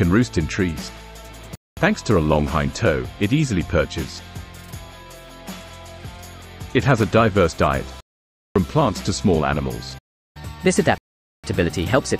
can roost in trees, Thanks to a long hind toe, it easily perches. It has a diverse diet, from plants to small animals. This adaptability helps it